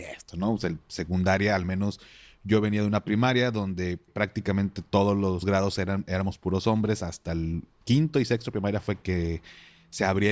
esto, ¿no? O sea, secundaria, al menos yo venía de una primaria donde prácticamente todos los grados eran, éramos puros hombres, hasta el quinto y sexto primaria fue que se abrieron